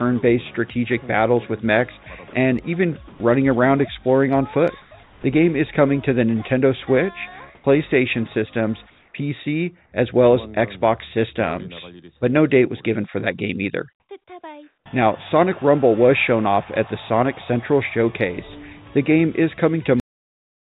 turn based strategic battles with mechs and even running around exploring on foot. The game is coming to the Nintendo Switch, PlayStation systems, PC, as well as Xbox systems, but no date was given for that game either. Now, Sonic Rumble was shown off at the Sonic Central Showcase. The game is coming to PC,